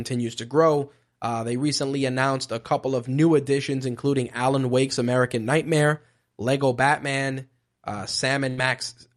continues to grow. Uh, they recently announced a couple of new additions, including Alan Wake's American Nightmare, Lego Batman, uh, Sam and Max